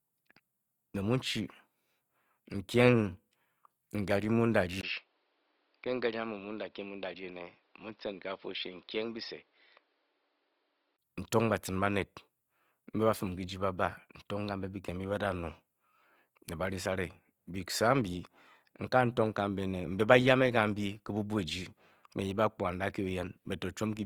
me mu n-chi n-kye ng ganyi, mu n daryi. Ke garyi amu mu ndayi ene mu n-cen ke byise, ambyi n-teng bacen banet mbe badafim. kyiji ba-ba byise ambyi. Byise ambyi mbyi mbe badanung ene baire sare mbe ba-yame kambyi ba-kye me akpga n-yip ndakye oyen me to chwom